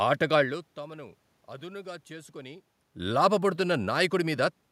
ఆటగాళ్ళు తమను అదునుగా చేసుకొని లాభపడుతున్న నాయకుడి మీద